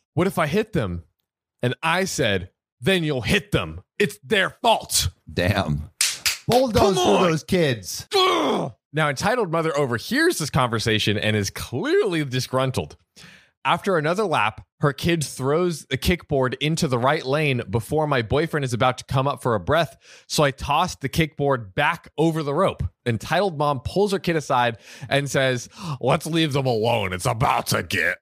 What if I hit them? And I said, Then you'll hit them. It's their fault. Damn bulldoze through those kids. Now, entitled mother overhears this conversation and is clearly disgruntled. After another lap, her kid throws the kickboard into the right lane before my boyfriend is about to come up for a breath. So I toss the kickboard back over the rope. Entitled mom pulls her kid aside and says, Let's leave them alone. It's about to get